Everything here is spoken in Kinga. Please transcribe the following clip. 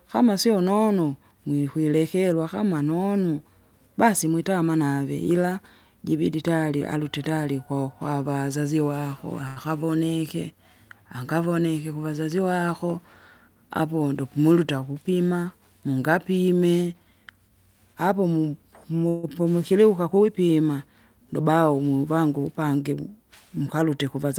kama sio nonu mwikwilekerwa kama nonu, basi mwitama nave ila jibidi tayari aluti tayari kokwavazazi wako akagoneke, angavoneke kuvazazi wako, apo ndokumuluta kupima, mungapime, apo mu- mupumukiliuka kuipima? ndubao muvangu uvupange m- mkalute